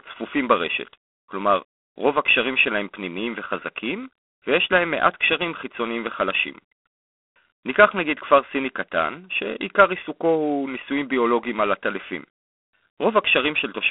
הצפופים ברשת, כלומר, רוב הקשרים שלהם פנימיים וחזקים, ויש להם מעט קשרים חיצוניים וחלשים. ניקח נגיד כפר סיני קטן, שעיקר עיסוקו הוא ניסויים ביולוגיים על עטלפים. רוב הקשרים של תושבי